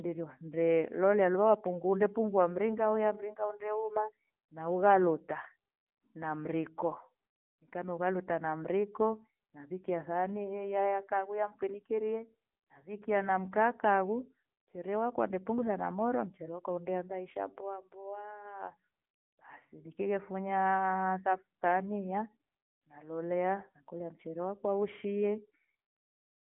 nde- lolia luva vapungunde pungua mringa huya mringa onde huma naughaluta na mriko. Nikanughaluta na mriko navikia thahani yeyayakawia mfinikirie navikia na mkaa kawu cherewakwa na nepengutha na moro mchere wako ondeanza isha mboa mboaa basi nichighefunya safu- saani iya nalolea nakora mchele wakwa ushiye